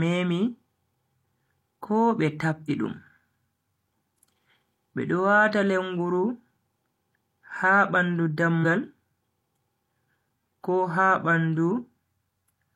memi ko be tappi dum. bedo wata lenguru ha bandu dammugal ko ha bandu